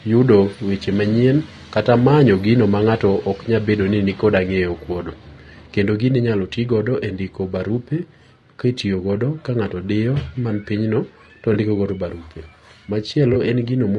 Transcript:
yudo e weche manyien kata manyo gino manga'to oknyal bedo ni ni koda nge'yokod. Kendo gino inyalo tigo e ndiko barupe kitiyogodo ka nga'to diyo manpinyno ka indikogodo barupe. machielo en gino